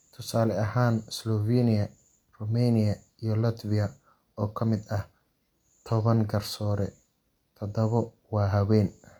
Tusaale ahaan Slovenia, Romania iyo Latvia oo ka mid ah tobaan garsoore, tadhawo waa haween.